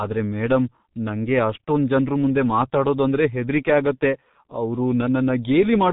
ಆದ್ರೆ ಮೇಡಂ, ನಂಗೆ ಅಷ್ಟೊಂದ್ ಜನ್ರು ಮುಂದೆ ಮಾತಾಡೋದು ಅಂದ್ರೆ ಹೆದ್ರಿಕೆ ಆಗತ್ತೆ. ಅವ್ರು ನನ್ನನ್ನ ಗೇಲಿ